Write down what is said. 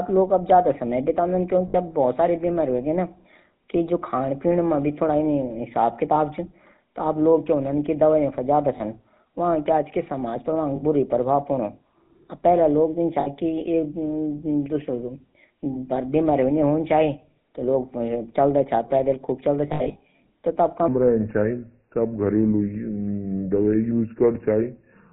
मा दुई दिन खाणू खांदू। जै रेस्तरां मि खांणू